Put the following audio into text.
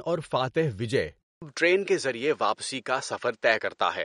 اور فاتح وجے اب ٹرین کے ذریعے واپسی کا سفر طے کرتا ہے۔